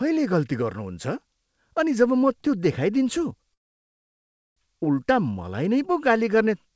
आफैले गल्ती गर्नुहुन्छ अनि जब म त्यो देखाइदिन्छु, उल्टा मलाई नै पो गाली गर्ने